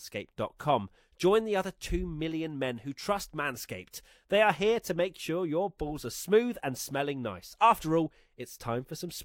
manscaped.com. Join the other 2 million men who trust Manscaped. They are here to make sure your balls are smooth and smelling nice. After all, it's time for some